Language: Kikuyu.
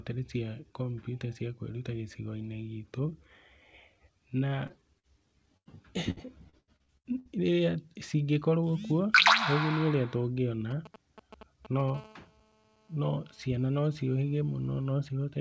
cia Kompiuta cia kwĩruta gĩcigo-inĩ gitũ, na rĩrĩa, cingĩkorwo kuo, ũguni ũrĩa tũngĩona, no no ciana no ciũhĩge mũno, no cihote